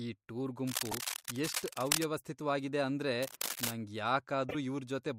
ಈ ಟೂರ್ ಗುಂಪು ಎಷ್ಟ್ ಅವ್ಯವಸ್ಥಿತ್ವಾಗಿದೆ ಅಂದ್ರೆ ನಂಗ್ ಯಾಕಾದ್ರೂ ಇವ್ರ್ ಜೊತೆ